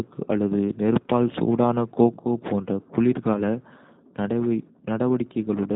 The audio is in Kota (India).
அல்லது